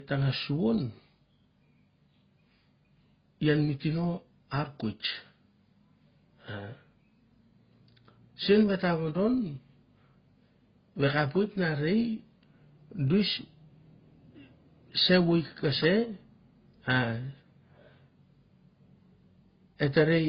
tangas suvon ian mi tino akwis, a sen vat a vodon va e kapoit na rei duis se voi kese a et ta rei